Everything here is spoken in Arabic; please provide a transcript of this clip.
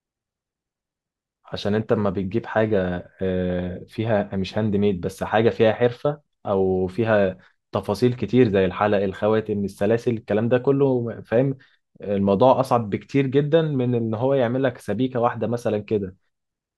عشان انت لما بتجيب حاجة آه، فيها مش هاند ميد بس حاجة فيها حرفة او فيها تفاصيل كتير زي الحلق الخواتم السلاسل الكلام ده كله فاهم الموضوع اصعب بكتير جدا من ان هو يعمل لك سبيكة واحدة مثلا كده